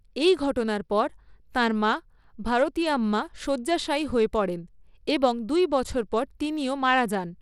এই ঘটনার পর তাঁর মা ভারতিয়াম্মা শয্যাশায়ী হয়ে পড়েন এবং দুই বছর পর তিনিও মারা যান।